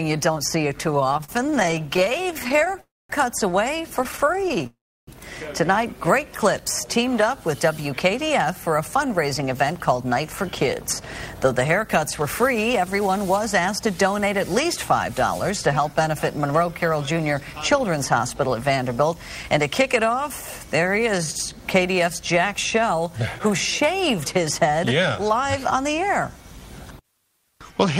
you don't see too often. They gave haircuts away for free. Tonight, Great Clips teamed up with WKDF for a fundraising event called Nite for Kids. Though the haircuts were free, everyone was asked to donate at least $5 to help benefit Monroe Carell Jr. Children's Hospital at Vanderbilt. And to kick it off, there he is, KDF's Jack Shell, who shaved his head yeah. live on the air well,